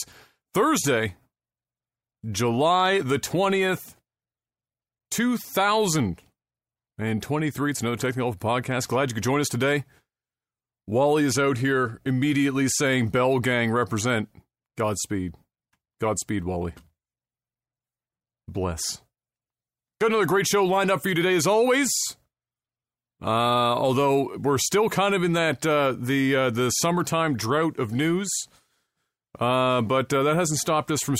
Thursday, July the 20th, 2023. It's another Technical Podcast. Glad you could join us today. Wally is out here immediately saying, Bell Gang represent. Godspeed. Godspeed, Wally. Bless. Got another great show lined up for you today, as always. Uh, although we're still kind of in that uh, the uh, the summertime drought of news, uh, but uh, that hasn't stopped us from